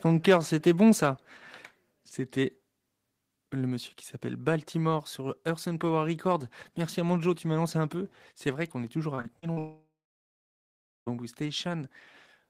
c'était bon ça C'était le monsieur qui s'appelle Baltimore sur Earth and Power Records. Merci à Monjo tu m'as lancé un peu. C'est vrai qu'on est toujours avec Melon Bamboo Station